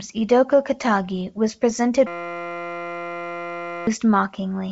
"Edokko katagi" was presented used mockingly.